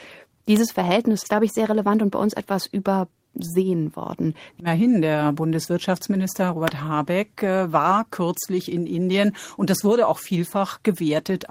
dieses Verhältnis ist, glaube ich, sehr relevant und bei uns etwas über sehen worden. Immerhin, der Bundeswirtschaftsminister Robert Habeck äh, war kürzlich in Indien und das wurde auch vielfach gewertet